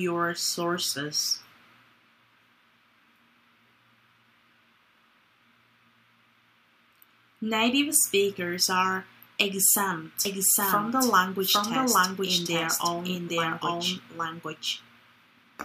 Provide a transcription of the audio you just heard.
your sources. Native speakers are exempt from the language test in their own language.